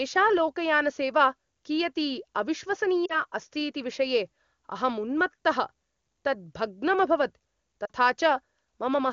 एषा लोकयानसेवा कियती अविश्वसनीया अस्ति इति विषये अहं उन्मत्तः। तत् भग्नम् अभवत्, तथा च मम